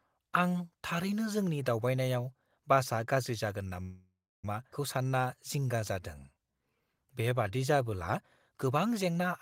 आं थारैनो जोंनि दावबायनायाव बासआ गाज्रि जागोन नामा बेखौ सान्ना जिंगा जादों; बेबादि जाबोला गोबां जेंना आरो गोबाव